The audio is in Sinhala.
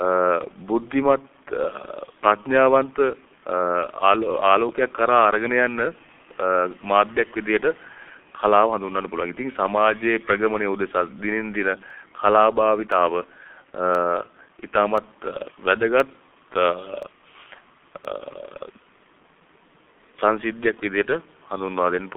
බුද්ධිමත් ප්‍රඥාවන්ත ආලෝකයක් කරා අරගෙන යන්න මාධ්‍යක් විදියට කලාව හඳුන්වන්න පුළුවන්. සමාජයේ ප්‍රගමනය උදෙසා දිනෙන් දින කලා භාවිතාව ඉතාමත් වැදගත් සංසිද්ධියක් විදිහට හඳුන්වා දෙන්න